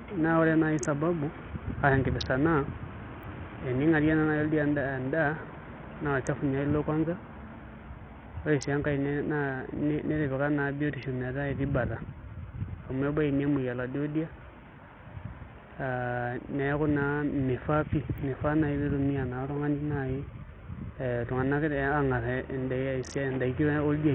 Na ore nai sababu ah enkipirta naa, ening'arie naa nai oldia endaa, naa olchafu nye ilo kwanza, ore si enkae naa netipika naa biotisho metaa etii bata. Amu ebaiki nemoi aladuo dia, ah neeku naa mifaa pi. Mifaa naa pitumia naa oltung'ani nai eh iltung'anak ang'ar idaiki oldiein.